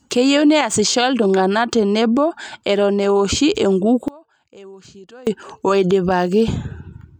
Keyieu neasisho ltung'ana tenebo eton eitu ewoshi enkukuo, ewoshitoi o eidioaki